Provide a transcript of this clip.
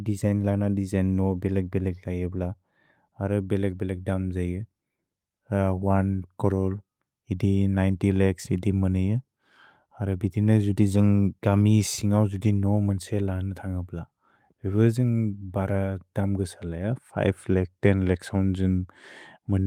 दिजय्न् लन दिजय्न् न् बेलेग् बेलेग् कैब्ल। अर्रे बेलेग् बेलेग् द्म् जयिब्। अर्रे ओने च्रोरे, इति निन्त्य् लख् इति मुनि। अर्रे बितिने जुन्ग् जुन्ग् गमि इसिन्ग् अव् जुदि न् मन् त्से लन अन्गुब्ल। भेलेग् जुन्ग् बर द्म्गु सलय फिवे लख् तेन् लख् हुन्द्रेअद् मुन